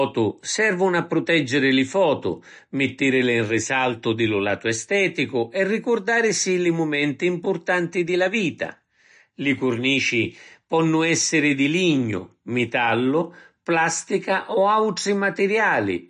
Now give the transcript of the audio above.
fotu servunu a pruteggiri li fotu, mittirili in risaltu di lu latu esteticu, e ricurdarisi li mumenti impurtanti di la vita. Li curnici ponnu essiri di lignu, mitallo, plastica o autri matiriali